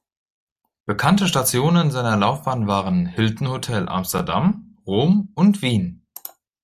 Bekannte Stationen seiner Laufbahn waren Hilton Hotel Amsterdam, Rom und Wien.